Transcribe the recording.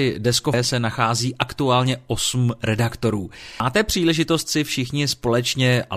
Deskofobie se nachází aktuálně 8 redaktorů. Máte příležitost si všichni společně